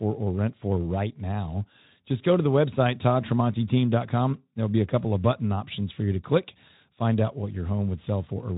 for or rent for right now. Just go to the website, toddtramonteteam.com. There'll be a couple of button options for you to click. Find out what your home would sell for or